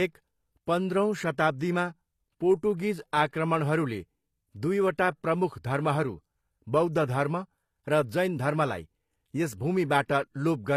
पन्द्रौँ शताब्दीमा पोर्टुगिज आक्रमणहरूले दुइवटा प्रमुख धर्महरू बौद्ध धर्म र जैन धर्मलाई यस भूमिबाट लोप